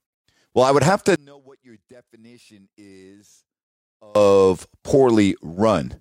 Well, I would have to know what your definition is of poorly run.